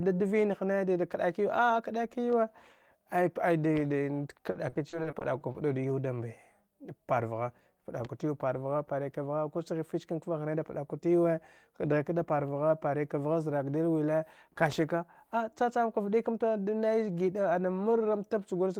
didad viyin hne dida kada ki yuwe a kaɗaki yuwe a a kaɗakich yuwe da pɗa ku pvauwud yu da mbee dag parvgha pva kur yu parvgha pari kavgha ku sghi fich ga nga fa hne da pva kut yuwe zarak dil wile kashika a cha-chmka vɗikamta dinaiz giɗa ana marra mtab chagur